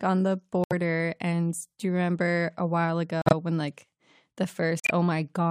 on the border. And do you remember a while ago when like the first, oh my God,